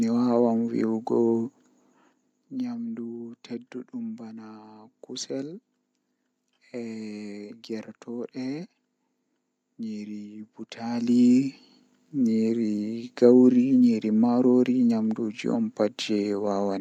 jahangal mi tokka yahugo wurooj feeer-feere mi fotta be himbe